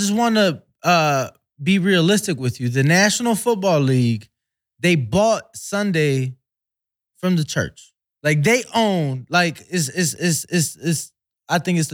just want to uh, be realistic with you. The National Football League, they bought Sunday from the church. Like they own, like it's it's it's it's, it's I think it's the